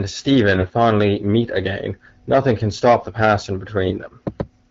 Stephen finally meet again, nothing can stop the passion between them.